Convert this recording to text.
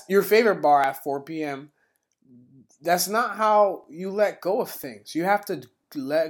your favorite bar at 4 p.m. That's not how you let go of things. You have to let